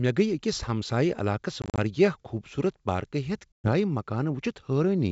مےٚ گیہ أکس ہمسایہ علاقس وارِیاہ خوبصورت پاركہٕ ہیتھ کرایہ مکانہٕ وٗچِھتھ حٲرۭنی